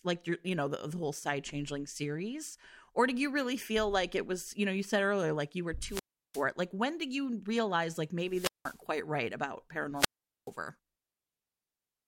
like you know the, the whole Psy-Changeling series, or did you really feel like it was, you know, you said earlier like you were too it. Like when did you realize like maybe quite right about paranormal over?